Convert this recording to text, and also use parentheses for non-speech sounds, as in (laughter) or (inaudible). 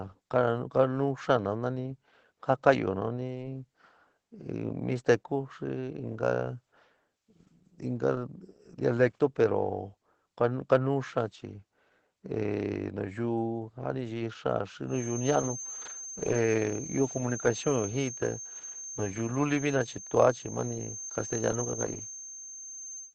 ka kanuú xaán nanani ja ka'anyo mixtecu xi inka inka dialecto pero kanuú xaán chi (hesitation) nayú ja niyɨɨ xaán xi nayuú ña'anu (hesitation) ɨó comunicacion jin'ɨ te nayuu luli vina chi tua chi mani castellanu ka kaan'ɨ.